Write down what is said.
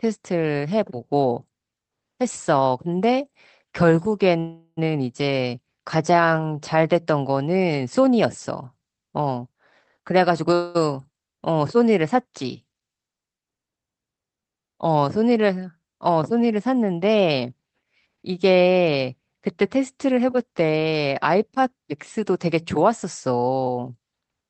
테스트를 해보고 했어. 근데 결국에는 이제 가장 잘 됐던 거는 소니였어. 어, 그래가지고, 어, 소니를 샀지. 어, 소니를, 어, 소니를 샀는데, 이게 그때 테스트를 해볼 때 아이팟 맥스도 되게 좋았었어.